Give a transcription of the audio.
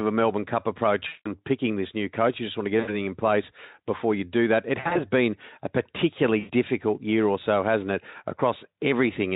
of a Melbourne Cup approach on picking this new coach. You just want to get everything in place before you do that. It has been a particularly difficult year or so, hasn't it, across everything